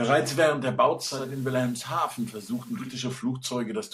Bereits während der Bauzeit in Wilhelmshaven versuchten britische Flugzeuge, das